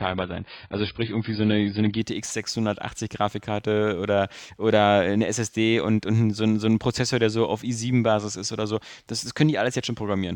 bezahlbar sein. Also sprich irgendwie so eine, so eine GTX 680 Grafikkarte oder, oder eine SSD und, und so, ein, so ein Prozessor, der so auf i7-Basis ist oder so. Das, das können die alles jetzt schon programmieren.